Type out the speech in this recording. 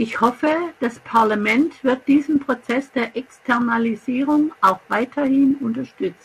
Ich hoffe, das Parlament wird diesen Prozess der Externalisierung auch weiterhin unterstützen.